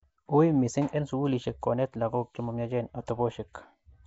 ui mising en sugulishek konet lagok chemomyachen oteposhek